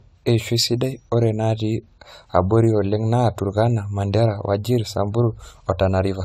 eishoi sidai ore naatii abori oleng naa, turkana, mandera, wajir, samburu o tana river